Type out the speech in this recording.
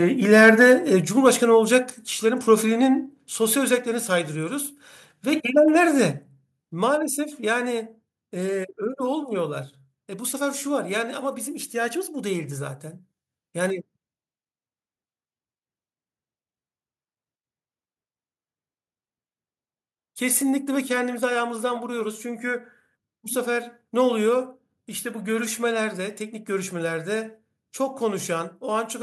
ileride e, Cumhurbaşkanı olacak kişilerin profilinin sosyal özelliklerini saydırıyoruz. Ve gelenler de maalesef yani e, öyle olmuyorlar. E, bu sefer şu var yani ama bizim ihtiyacımız bu değildi zaten. Yani Kesinlikle ve kendimizi ayağımızdan vuruyoruz. Çünkü bu sefer ne oluyor? İşte bu görüşmelerde, teknik görüşmelerde çok konuşan, o an çok